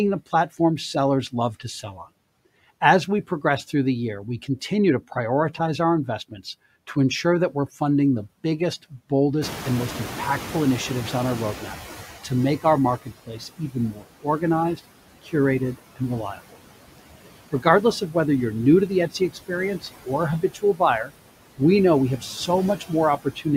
the platform sellers love to sell on. As we progress through the year, we continue to prioritize our investments to ensure that we're funding the biggest, boldest, and most impactful initiatives on our roadmap to make our marketplace even more organized, curated, and reliable. Regardless of whether you're new to the Etsy experience or a habitual buyer, we know we have so much more opportunity